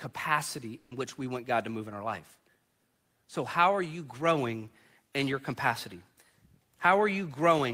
capacity in which we want God to move in our life. So, how are you growing in your capacity? How are you growing